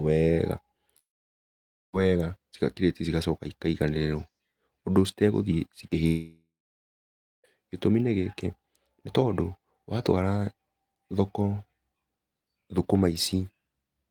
wega wega kĩrĩtĩ, igacoka ikaĩganĩrĩrwo ũndũ itegũthiĩ ikĩhihinyanaga gĩtũmi nĩ gĩkĩ, nĩ tondũ wa twara thoko thũkũma ici